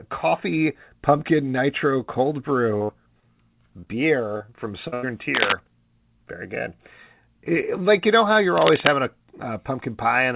coffee pumpkin nitro cold brew beer from Southern Tier. Very good. It, like, you know how you're always having a, a pumpkin pie and